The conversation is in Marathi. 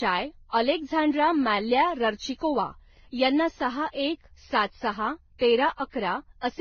अलेक्झांड्रा मॅल्यारर्चिकोवा यांना सहा एक, सात सहा, तेरा अकरा असे